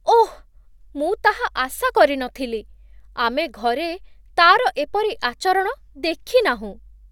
ଓଃ, ମୁଁ ତାହା ଆଶା କରି ନ ଥିଲି। ଆମେ ଘରେ ତା'ର ଏପରି ଆଚରଣ ଦେଖିନାହୁଁ।